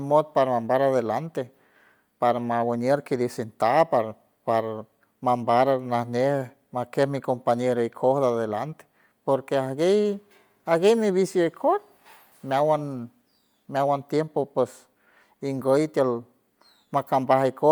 mod pambar adelante, parma wiñer kede sentad par- par mambar najñe makej mi compañero ikojts adelante porque ajguey ajguey mi bici cor meawan meawan tiempo ps ingüey tiel makambaj